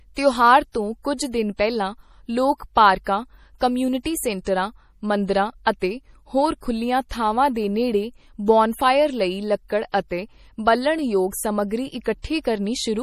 ਤਿਉਹਾਰ ਤੋਂ ਕੁੱਝ ਦਿਨ ਪਹਿਲਾਂ, ਲੋਕ ਪਾਰਕਾਂ, ਕਮਿਊਨਿਟੀ ਸੈਂਟਰਾਂ, ਮੰਦਰਾਂ ਅਤੇ ਹੋਰ ਖੁੱਲ੍ਹੀਆਂ ਥਾਵਾਂ ਦੇ ਨੇੜੇ ਬੋਨਫਾਇਰ ਲਈ ਲੱਕੜ ਅਤੇ ਬਲਣਯੋਗ ਸਮੱਗਰੀ ਇਕੱਠੀ ਕਰਨੀ ਸ਼ੁਰੂ